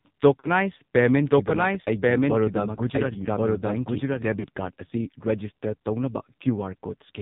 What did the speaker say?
tokenise ꯄꯦꯃꯦꯟꯠꯀꯤꯗꯃꯛ ꯑꯩꯒꯤ ꯕꯔꯣꯗꯥ ꯒꯨꯖꯔꯥꯠ ꯒ꯭ꯔꯥꯃꯤꯟ ꯕꯦꯡꯀꯤ ꯗꯦꯕꯤꯠ ꯀꯥꯔꯗ ꯑꯁꯤꯔꯦꯖꯤꯁ ꯇꯔ ꯇꯧꯅꯕ ꯀ꯭ꯌꯨ ꯑꯥꯔ ꯀꯣꯗ